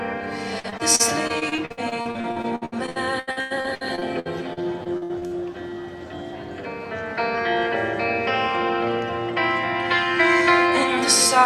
The sleeping man. In the